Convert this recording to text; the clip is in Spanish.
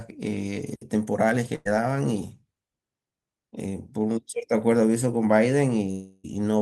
eh, temporales que le daban y eh, por un cierto acuerdo que hizo con Biden y, y no